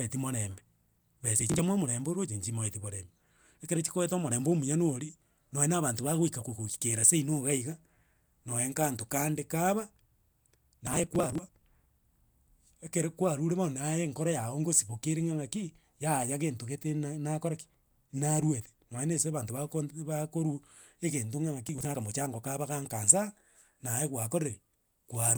morembe besa echi nchiamoa omorembe oroche, nchimoeti morembe. Ekero chikoete omorembe omuya norii nonya na abanto bagoika kogoikera seino iga iga, noe kanto kande kaba, naye kwarwa, ekere kwarure bono naye enkoro yago ngosibokere ng'a ng'aki, yaya gento gete na- nakora ki, narwete, nonya ase abanto bagokonti bakorwa egento ng'a ng'aki, gose na agamochango kaba ga nkaa nsa aa, naye gwakorire ki, kwarure.